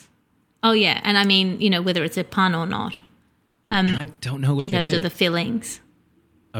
oh yeah, and I mean you know whether it's a pun or not. Um, and I don't know in terms of the fillings. Oh,